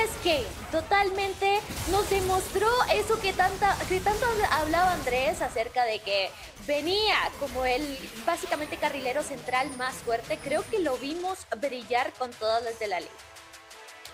es que Totalmente nos demostró eso que, tanta, que tanto hablaba Andrés acerca de que venía como el básicamente carrilero central más fuerte. Creo que lo vimos brillar con todas las de la ley.